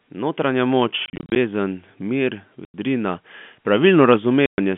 Notranja moč, ljubezen, mir, vedrina, pravilno razumevanje